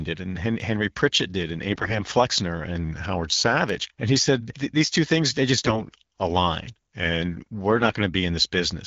did, and Henry Pritchett did, and Abraham Flexner and Howard Savage. And he said, these two things, they just don't align, and we're not going to be in this business.